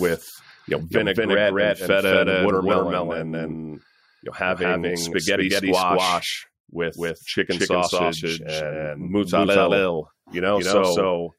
with, you know, vinaigrette and feta and watermelon and, you know, having spaghetti squash with chicken sausage and mozzarella, you know, so,